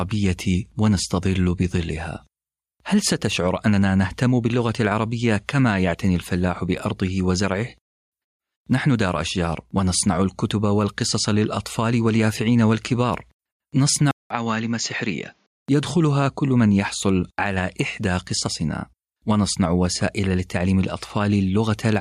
العربيه ونستظل بظلها هل ستشعر اننا نهتم باللغه العربيه كما يعتني الفلاح بارضه وزرعه نحن دار اشجار ونصنع الكتب والقصص للاطفال واليافعين والكبار نصنع عوالم سحريه يدخلها كل من يحصل على احدى قصصنا ونصنع وسائل لتعليم الاطفال اللغه